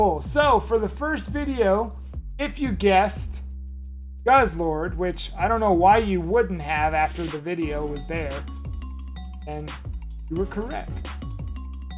pull. So for the first video, if you guessed Guzzlord, which I don't know why you wouldn't have after the video was there, and you were correct.